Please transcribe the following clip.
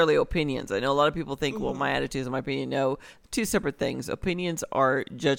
opinions. I know a lot of people think, mm-hmm. well, my attitudes and my opinion. No, two separate things. Opinions are judgment,